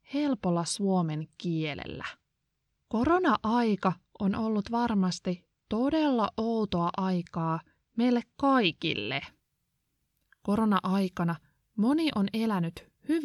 helpolla suomen kielellä. Korona-aika on ollut varmasti todella outoa aikaa meille kaikille. Korona-aikana moni on elänyt hyvin